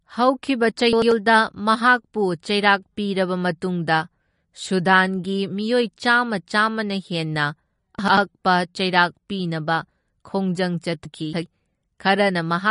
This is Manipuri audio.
ꯍꯧꯈꯤꯕ ꯆꯌꯣꯜꯗ ꯃꯍꯥꯛꯄꯨ ꯆꯩꯔꯥꯛ ꯄꯤꯔꯕ ꯃꯇꯨꯡꯗ, ꯁꯨꯗꯥꯟꯒꯤ ꯃꯤꯑꯣꯏ ꯆꯥꯝꯃ ꯆꯥꯝꯃꯅ ꯍꯦꯟꯅ ꯑꯍꯛꯄ ꯆꯩꯔꯥꯛ ꯄꯤꯅꯕ ꯈꯣꯡꯖꯪ ꯆꯠꯊꯈꯤ, ꯈꯔꯅ